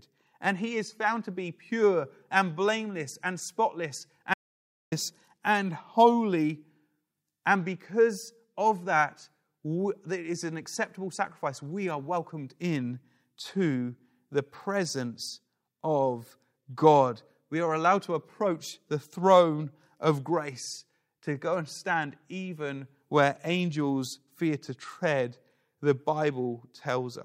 And he is found to be pure and blameless and spotless and sinless and holy. And because of that, it is an acceptable sacrifice. We are welcomed in to the presence of God. We are allowed to approach the throne of grace to go and stand even where angels fear to tread, the Bible tells